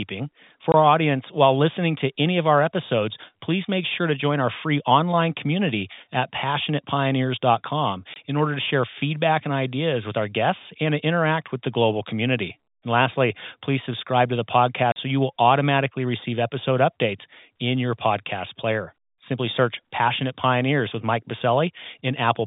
For our audience, while listening to any of our episodes, please make sure to join our free online community at passionatepioneers.com in order to share feedback and ideas with our guests and to interact with the global community. And lastly, please subscribe to the podcast so you will automatically receive episode updates in your podcast player. Simply search Passionate Pioneers with Mike Biselli in Apple